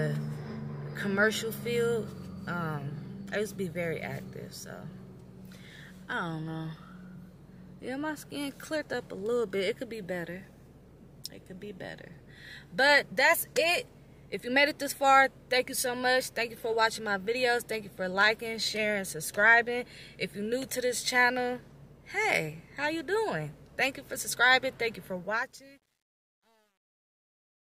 the commercial field um, I used to be very active so I don't know yeah my skin cleared up a little bit it could be better it could be better but that's it if you made it this far, thank you so much. Thank you for watching my videos. Thank you for liking, sharing, subscribing. If you're new to this channel, hey, how you doing? Thank you for subscribing. Thank you for watching. Um, tell a friend to